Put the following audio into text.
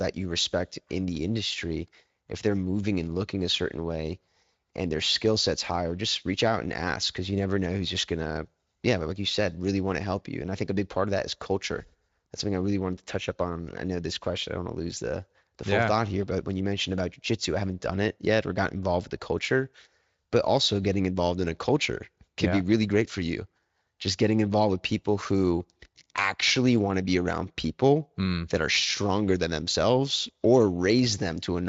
that you respect in the industry, if they're moving and looking a certain way and their skill set's higher, just reach out and ask because you never know who's just gonna yeah, but like you said, really want to help you. And I think a big part of that is culture. That's something I really wanted to touch up on. I know this question, I don't want to lose the the full yeah. thought here, but when you mentioned about jiu-jitsu, I haven't done it yet or got involved with the culture, but also getting involved in a culture can yeah. be really great for you just getting involved with people who actually want to be around people mm. that are stronger than themselves or raise them to